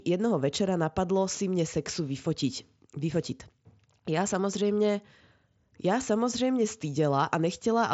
jednoho večera napadlo si mě sexu vyfotit. Vyfotit. Já samozřejmě já samozřejmě stýděla a nechtěla,